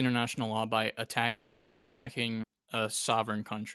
international law by attacking a sovereign country,